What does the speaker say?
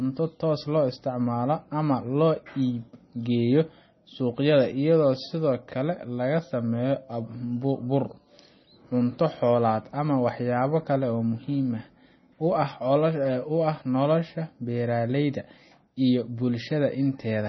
cunto toos loo isticmaalo ama loo iib geeyo suuqyada, iyadoo sidoo kale laga sameeyo bur, cunto xoolaad, ama waxyaabo kale oo muhiim u ah nolosha beeraleyda iyo bulshada inteeda